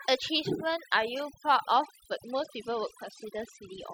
achievement are you proud of but most people would consider silly or